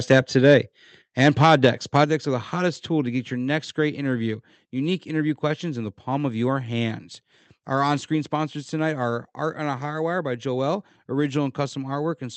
app today. And Poddex. Poddex are the hottest tool to get your next great interview. Unique interview questions in the palm of your hands. Our on screen sponsors tonight are Art on a Higher Wire by Joel, original and custom artwork